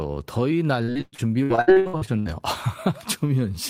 더위 날릴 준비 완료하셨네요. 조미연 씨